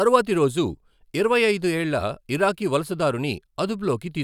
తరువాతి రోజు, ఇరవై ఐదు ఏళ్ల ఇరాకీ వలసదారుని అదుపులోకి